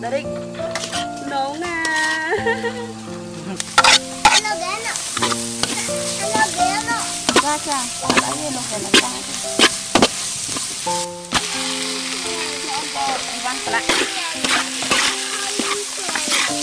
đây, Nấu nè. ចាបងអីលោកគេឡើងចាអូនបងអីវ៉ាន់ប្លាក់